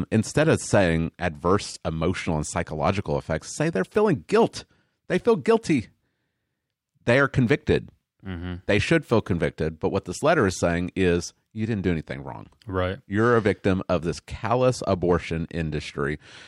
instead of saying adverse emotional and psychological effects, say they're feeling guilt. They feel guilty. They are convicted. Mm-hmm. They should feel convicted. But what this letter is saying is you didn't do anything wrong. Right. You're a victim of this callous abortion industry